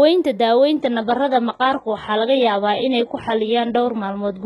Daawaynta daawaynta, nabarrada maqaarku waxa laga yaabaa inay ku xaliyaan dhawr maalmood